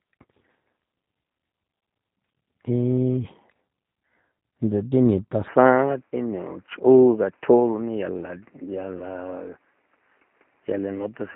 thi nda thi ni tasan jan thinu nch'u gathjo runi ya la ya la yaa la nu